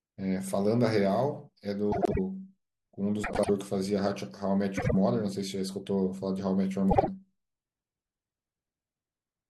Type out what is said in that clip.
é, Falando a Real. É do com um dos atores que fazia How How I Met Your Mother. Não sei se já escutou falar de How I Met Your Mother.